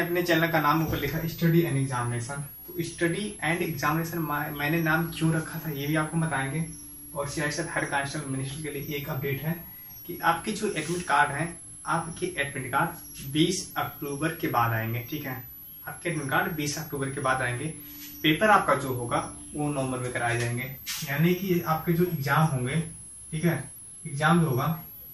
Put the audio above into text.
अपने चैनल का नाम ऊपर लिखा स्टडी एंड एग्जामिनेशन तो स्टडी एंड एग्जामिनेशन मैंने नाम क्यों रखा था ये भी आपको बताएंगे और C I head constable minister के लिए एक अपडेट है कि आपके जो एडमिट कार्ड हैं आपके एडमिट कार्ड 20 अक्टूबर के बाद आएंगे ठीक है आपके एडमिट कार्ड 20 अक्टूबर के बाद आएंगे पेपर आपका जो होगा वो नवंबर में कराए जाएंगे यानी कि आपके जो एग्ज़ाम होंगे ठीक है एग्ज़ाम जो होगा